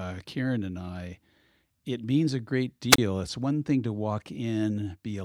uh, Karen and I it means a great deal. It's one thing to walk in, be